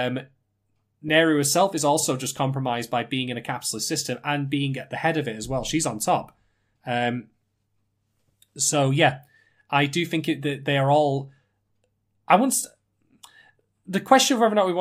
Neiru herself is also just compromised by being in a capitalist system and being at the head of it as well. She's on top. Um, so yeah, I do think it, that they are all. I want the question of whether or not we